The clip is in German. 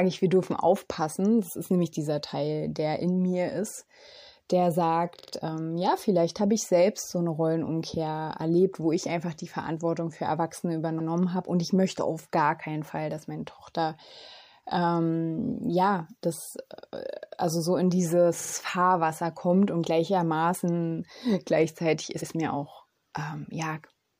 ich, wir dürfen aufpassen. Das ist nämlich dieser Teil, der in mir ist, der sagt, ähm, ja, vielleicht habe ich selbst so eine Rollenumkehr erlebt, wo ich einfach die Verantwortung für Erwachsene übernommen habe. Und ich möchte auf gar keinen Fall, dass meine Tochter ähm, ja, das äh, also so in dieses Fahrwasser kommt und gleichermaßen gleichzeitig ist mir auch, ähm, ja,